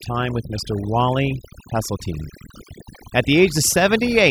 time with Mr. Wally Hesseltine. At the age of 78,